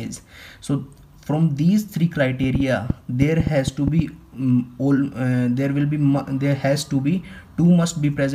size so from these three criteria there has to be um, all uh, there will be there has to be two must be